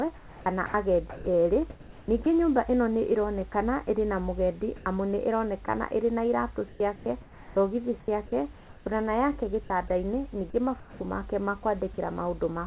kana agendi erĩ. Ningĩ nyũmba ĩno nĩ ĩronekana ĩrĩ na mũgendi amu nĩ ĩronekana ĩrĩ na iratũ ciake, thogithi ciake, burana yake gĩtanda-inĩ, ningĩ mabuku make ma kwandĩkĩra maũndũ ma